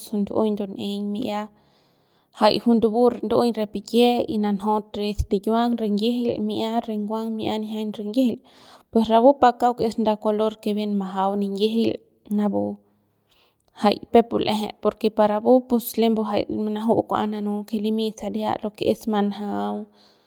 juy ndu'uey ndun'eiñ mi'ia jay juy ndubu ndu'uey re pikie nanjot re stikiuang rinyijil mi'ia re nguang mi'ia nijiañ rinyijil jay peuk pu l'eje porque par rapu pus lembu jay manaju'u kua mananu si li mi saria lo que es manjaung